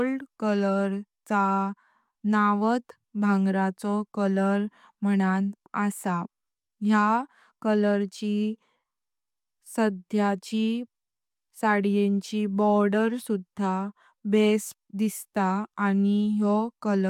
कलर च्या नावात भंगाराचो कलर मुणंन आस। या कलर ची साडयांची बॉर्डर सुधा बेस्ट दिसता अनि योह कलर